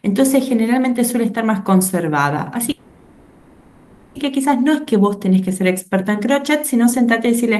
entonces generalmente suele estar más conservada. Así que quizás no es que vos tenés que ser experta en crochet, sino sentate y decirle,